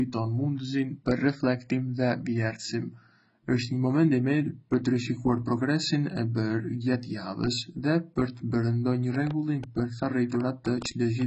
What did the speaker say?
kujton mundësinë për reflektim dhe vlerësim. Është një moment i mirë për të rishikuar progresin e bërë gjatë javës dhe për të bërë ndonjë rregullim për të arritur atë çë